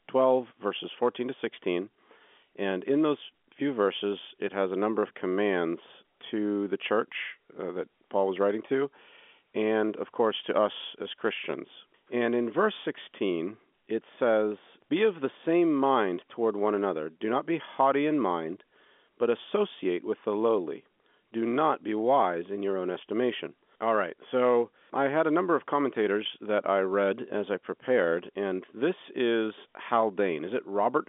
12, verses 14 to 16. And in those few verses, it has a number of commands to the church uh, that Paul was writing to, and of course to us as Christians. And in verse 16, it says, Be of the same mind toward one another. Do not be haughty in mind, but associate with the lowly. Do not be wise in your own estimation. All right. So I had a number of commentators that I read as I prepared, and this is Haldane. Is it Robert